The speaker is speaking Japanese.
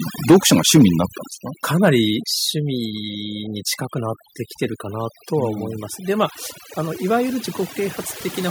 読書が趣味になったんですかかなり趣味に近くなってきてるかなとは思います。うん、で、まあ、あの、いわゆる自己啓発的な